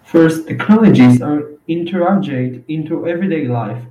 First, technologies are integrated into everyday life and